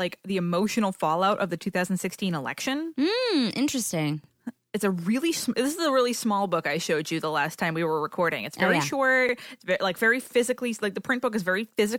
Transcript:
like the emotional fallout of the 2016 election. Mm, interesting it's a really this is a really small book I showed you the last time we were recording. It's oh, very oh, yeah. short, it's very, like very physically like the print book is very physically